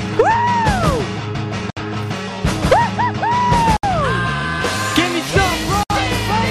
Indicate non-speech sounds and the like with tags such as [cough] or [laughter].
Woo! [laughs] Give me some, bro!